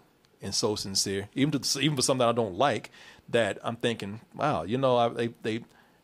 and so sincere, even to, even for something that I don't like. That I'm thinking, wow, you know, I, they they